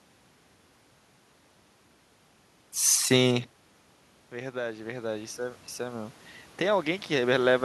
sim. Verdade, verdade, isso é, isso é mesmo. Tem alguém que leva